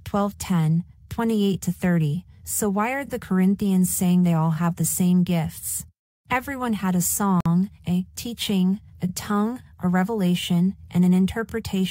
1210, 28 to 30. So why are the Corinthians saying they all have the same gifts? Everyone had a song, a teaching, a tongue, a revelation, and an interpretation.